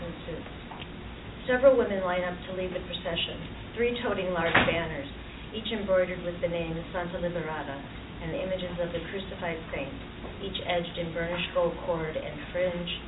and suits. Several women line up to lead the procession, three toting large banners, each embroidered with the name Santa Liberata and the images of the crucified saint, each edged in burnished gold cord and fringe,